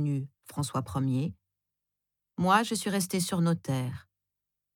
François Ier. Moi, je suis resté sur nos terres.